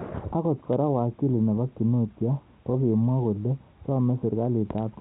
Angot kora wakili nepo Kinuthia kokimwa kole some serkalit ap